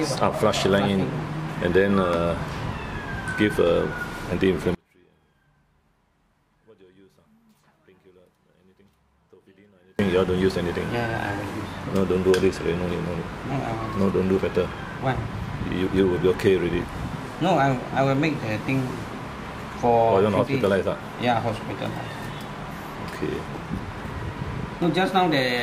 flush the line in and then uh, give uh, anti-inflammatory and what do you use ah? painkiller anything Tolfedine or anything you all don't use anything yeah, I will use no don't do this no no no no don't do better why you, you will be okay already no I, I will make the thing for oh, you hospitalized ah? Uh? yeah hospitalized Okay. No, just now the